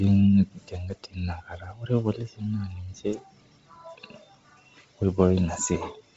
during teina kata ore irpolisi naa ninche oibooyo ina siai.